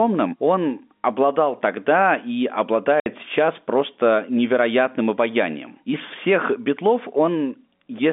скромным, он обладал тогда и обладает сейчас просто невероятным обаянием. Из всех битлов он, если